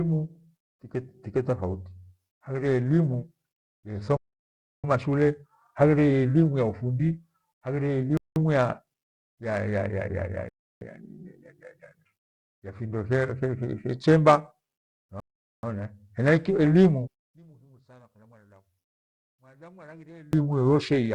Imu, tike tike tofauti haghire elimu nilisoma shule, haghire elimu ya ufundi, haghire elimu ya ya ya ya ya findo fye- chemba, unaona eeh, henaikyo elimu ni muhimu sana kwa manadamu, mwanadumu alaghire elimu yeyesho ya,